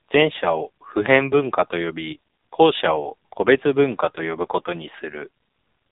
前者を、普遍文化と呼び、後者を、個別文化と呼ぶことにする。